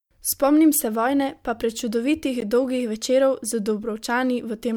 Spomnim se vojne pa prečudovitih dolgih večerov z Dubrovčani v tem